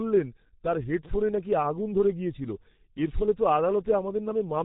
বললেন তাঁর হেডফোনে নাকি আগুন ধরে গিয়েছিলো! এর ফলে তো আদালতে আমাদের নামে মামলা